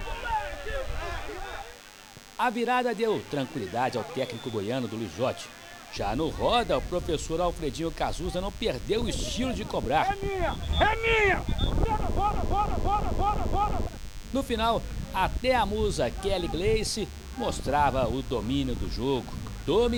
A virada deu tranquilidade ao técnico goiano do Luizotti, já no roda, o professor Alfredinho Cazuza não perdeu o estilo de cobrar. É minha! É minha! No final, até a musa Kelly Glace mostrava o domínio do jogo,